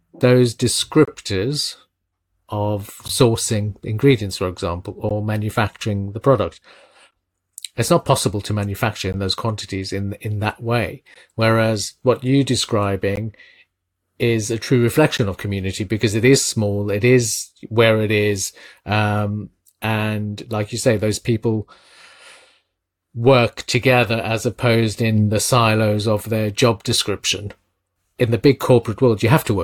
those descriptors of sourcing ingredients, for example, or manufacturing the product. It's not possible to manufacture in those quantities in in that way. Whereas what you're describing is a true reflection of community because it is small, it is where it is, um, and like you say, those people work together as opposed in the silos of their job description. In the big corporate world, you have to work